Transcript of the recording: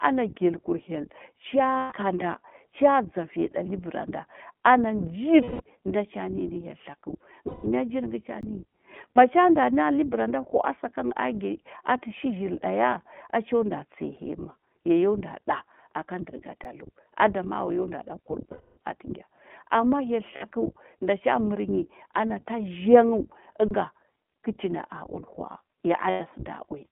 ana gyalkur hyel cha kanda cha dzaviya ɗa libɚra nda ana jiri nda cha nɚnyi hyel tlakɚu mya jiri ngɚ cha nɚnyi macha nda ha’a libɚra nda hwa’a sakangɚ agi al shizhil ɗa ya a nda tsiya hyaya ma? Yo nda ɗa aka gadalɚu ada ma’a wa yo nda ɗa kur atɚ ngya ama hyel tlakɚu nda cha mɚrɚ nyi ana ta zhangɚu, ɚnga kɚti nda a ulɚ hwa’a ya a sɚda uya